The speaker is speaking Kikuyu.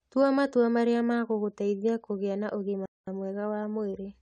Tua matua marĩa megũgũteithia kũgĩa na ũgima mwega wa mwĩrĩ.